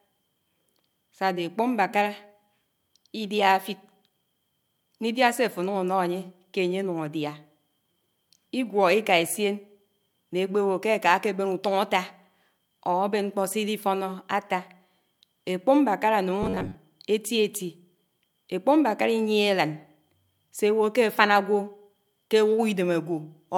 sádé ékpúmbákárá ìdiá áfíd, nnìdiá sé áfò ánó ányé ké ányé ké ányé ánun̄ ádiá, ígwóṅó íká éssién né ékpéwo átá. Ékpúmbákárá áném unám étíétí, ékpúmbákárá ínyíeté álán séwò ké áfáná ágwò ké áwukìdém ágwò